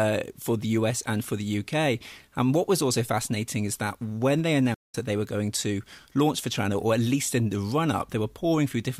uh, for the US and for the UK. And what was also fascinating is that when they announced that they were going to launch Vetrano, or at least in the run up, they were pouring through different